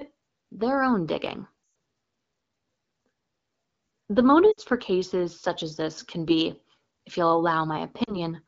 their own digging. The motives for cases such as this can be, if you'll allow my opinion,